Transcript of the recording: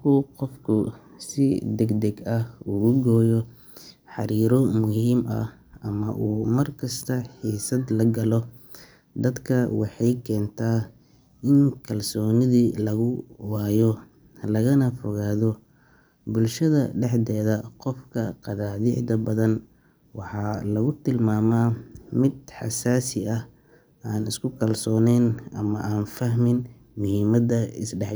kalsooni iyo xiriir qoto